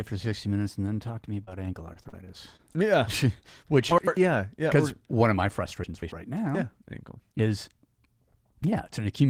for 60 minutes and then talk to me about ankle arthritis. Yeah. Which, or, yeah, yeah. Because one of my frustrations right now yeah, ankle. is yeah, it's an